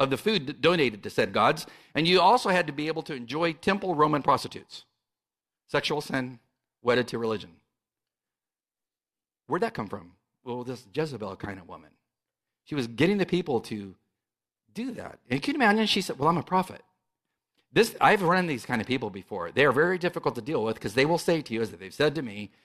of the food donated to said gods. And you also had to be able to enjoy temple Roman prostitutes, sexual sin wedded to religion. Where'd that come from? Well, this Jezebel kind of woman. She was getting the people to do that. And can you imagine? She said, Well, I'm a prophet. This, I've run these kind of people before. They are very difficult to deal with because they will say to you, as they've said to me,